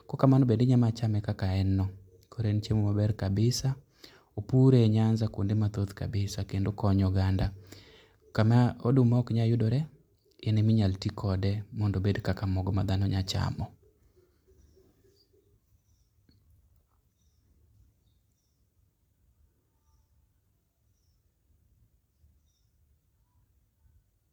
kaok kamano be inyalo mana chame kaka en no. Koro en chiemo maber kabisa. Opure nyansa kuonde mathoth kabisa kendo okonyo oganda. Kama oduma ok nyal yudore en ema inyalo ti kode mo do obed kaka mogoma dhano nyalo chamo.